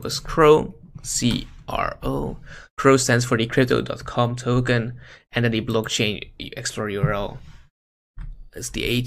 is CRO, C R O. CRO stands for the crypto.com token, and then the blockchain explorer URL is the